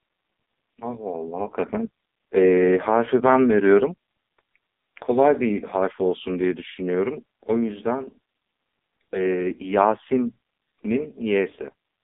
Allah Allah hakikaten. Ee, harfi ben veriyorum. Kolay bir harf olsun diye düşünüyorum. O yüzden ee, Yasin'in Y'si.